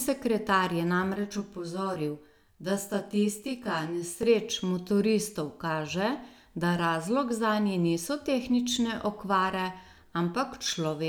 sekretar je namreč opozoril, da statistika nesreč motoristov kaže, da razlog zanje niso tehnične okvare, ampak